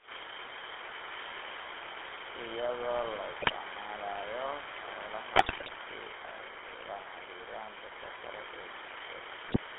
iyadoo la isticmaalayo xoolaha si ay ula xiriiraan dadka kale ee bulshada.